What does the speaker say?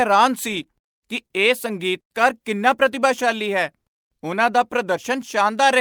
ਹੈਰਾਨ ਸੀ ਕਿ ਇਹ ਸੰਗੀਤਕਾਰ ਕਿੰਨਾ ਪ੍ਰਤਿਭਾਸ਼ਾਲੀ ਹੈ। ਉਨ੍ਹਾਂ ਦਾ ਪ੍ਰਦਰਸ਼ਨ ਸ਼ਾਨਦਾਰ